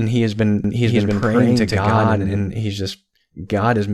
And he has been he's been praying to God and, and he's just God has